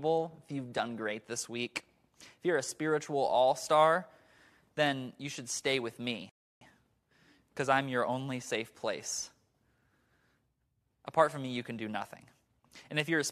capable, if you've done great this week, if you're a spiritual all star, then you should stay with me because I'm your only safe place. Apart from me, you can do nothing. And if you're a